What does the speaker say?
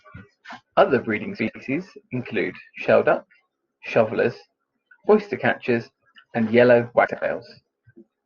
Other breeding species include shelduck, shovelers, oystercatchers and yellow wagtails.